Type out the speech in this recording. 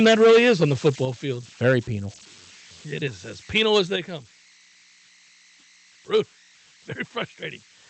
that really is on the football field. Very penal. It is as penal as they come. Brutal. Very frustrating.